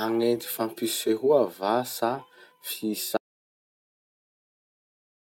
Magnenty fampisehoa va sa fihisa mare?